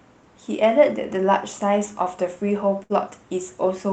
he added that the large size of the freehold plot is also